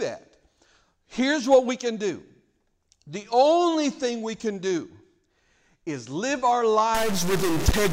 that. Here's what we can do the only thing we can do is live our lives with integrity